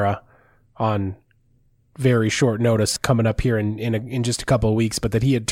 on very short notice coming up here in in, a, in just a couple of weeks, but that he had